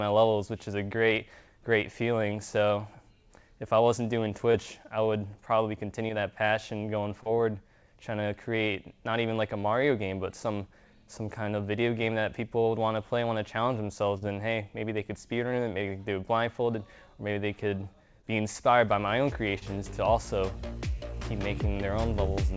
my levels, which is a great, great feeling. So if I wasn't doing Twitch, I would probably continue that passion going forward, trying to create not even like a Mario game, but some some kind of video game that people would want to play, want to challenge themselves, and hey, maybe they could speedrun it, maybe they could do it blindfolded, or maybe they could be inspired by my own creations to also keep making their own levels and